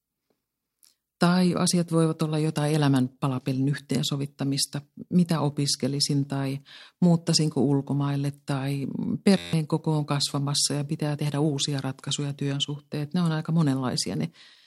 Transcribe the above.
Tai asiat voivat olla jotain elämän palapelin yhteensovittamista, mitä opiskelisin tai muuttaisinko ulkomaille tai perheen koko on kasvamassa ja pitää tehdä uusia ratkaisuja työn suhteen. Ne on aika monenlaisia ne